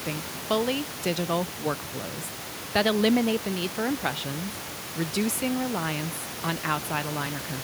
fully digital workflows that eliminate the need for impressions, reducing reliance on outside aligner